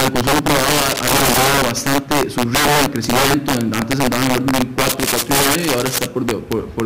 el consumo privado ha, disminuido bastante su ritmo de crecimiento, antes andaba en el orden del 4, 4,5 y ahora está por, debajo